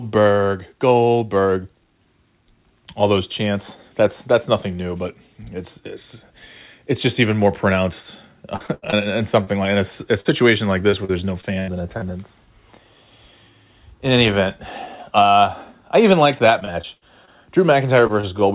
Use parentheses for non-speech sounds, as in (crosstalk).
Goldberg, Goldberg, all those chants. That's that's nothing new, but it's it's it's just even more pronounced (laughs) and something like in a, a situation like this where there's no fans in attendance. In any event, uh, I even liked that match. Drew McIntyre versus Goldberg.